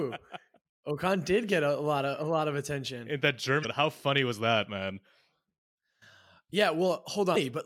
Ocon did get a, lot of a lot of attention in that Germany How funny was that, man? Yeah, well, hold Funny, but